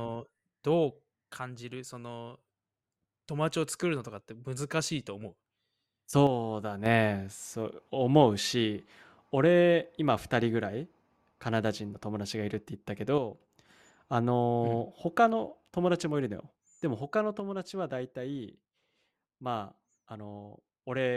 の、どう感じる、その、友達を作るのとかって難しいと思う。そうだね。そう思うし、俺、今2人ぐらい、カナダ人の友達がいるって言ったけど、あうん。の他の友達もいるのよ。でも他の友達は大体、まあ、あのー俺